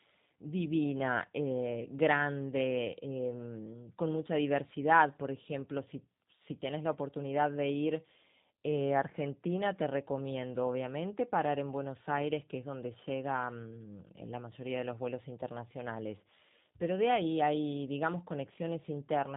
divina, eh, grande, eh, con mucha diversidad. Por ejemplo, si, si tenés la oportunidad de ir eh, a Argentina, te recomiendo, obviamente, parar en Buenos Aires, que es donde llega mm, la mayoría de los vuelos internacionales. Pero de ahí hay, digamos, conexiones internas